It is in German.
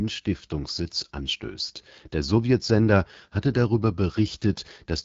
Stiftungssitz anstößt. Der Sowjetsender hatte darüber berichtet, dass